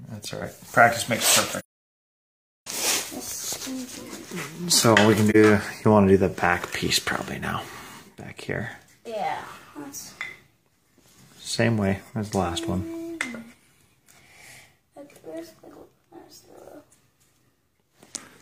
That's all right. Practice makes perfect. So we can do, you want to do the back piece probably now. Back here. Yeah. Same way as the last one.